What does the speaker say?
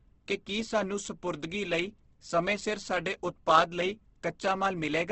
ਕਿ ਕੀ ਸਾਨੂੰ ਸਪੁਰਦਗੀ ਲਈ ਸਮੇਂ ਸਿਰ ਸਾਡੇ ਉਤਪਾਦ ਲਈ ਕੱਚਾ ਮਾਲ ਮਿਲੇਗਾ